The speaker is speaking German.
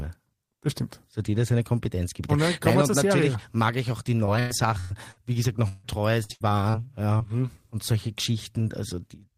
das stimmt. So jeder seine Kompetenzgebiete. Und dann Nein, wir und natürlich Serie. mag ich auch die neuen Sachen, wie gesagt, nochmal treu, sie waren, ja, mhm. und solche Geschichten, also die,